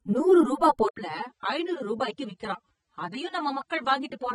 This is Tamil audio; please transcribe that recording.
நூறு ரூபா பொருள, ஐநூறு ரூபாய்க்கு விக்கிறான், அதையும் நம்ம மக்கள் வாங்கிட்டு